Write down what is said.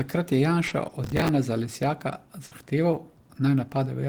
Takrat je Janša od Janeza Lesjaka zahteval, naj napade